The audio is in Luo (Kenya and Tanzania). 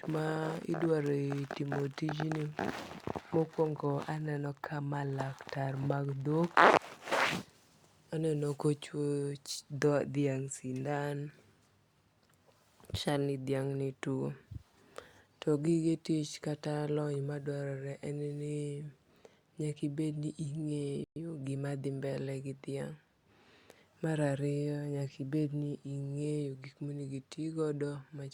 ma idwaro e timo tijni mokwongo aneno kama laktar mag dhok. Aneno kochwo dhiang' sindan chalni dhiang' ni tuo. To gige tich kata lony madwarore en ni kik ibed ni ing'eyo gima dhi mbele gi dhiang'. Mar ariyo nyaki bed ni ing'eyo gik monego itigodo